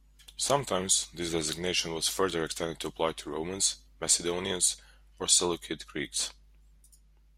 Sometimes this designation was further extended to apply to Romans, Macedonians or Seleucid Greeks.